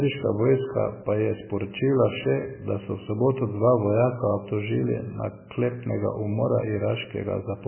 Ameriška vojska pa je sporočila še, da so v soboto dva vojaka obtožili naklepnega umora iraškega